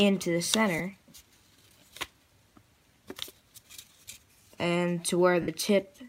into the center and to where the tip